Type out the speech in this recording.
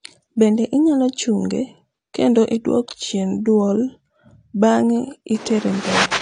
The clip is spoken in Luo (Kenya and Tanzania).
bende inyalo chunge kendo idwok chien duol bange itere mbele